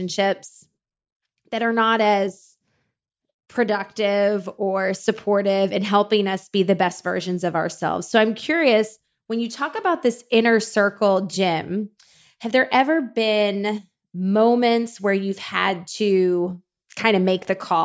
relationships that are not as productive or supportive in helping us be the best versions of ourselves. So I'm curious when you talk about this inner circle Jim, have there ever been moments where you've had to kind of make the call,